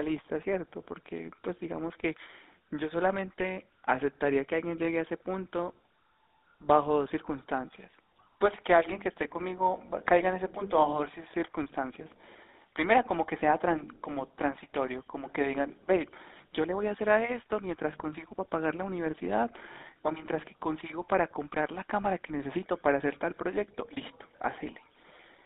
moralista, ¿cierto? Porque pues digamos que yo solamente aceptaría que alguien llegue a ese punto bajo dos circunstancias. Pues que alguien que esté conmigo va- caiga en ese punto bajo dos circunstancias. Primera, como que sea tran- como transitorio, como que digan, ve, yo le voy a hacer a esto mientras consigo para pagar la universidad o mientras que consigo para comprar la cámara que necesito para hacer tal proyecto, listo, hacele.